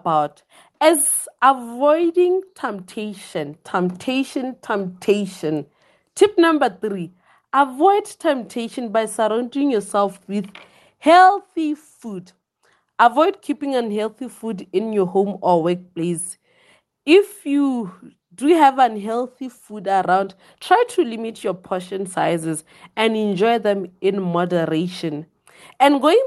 about is avoiding temptation temptation temptation tip number three Avoid temptation by surrounding yourself with healthy food. Avoid keeping unhealthy food in your home or workplace. If you do have unhealthy food around, try to limit your portion sizes and enjoy them in moderation. And going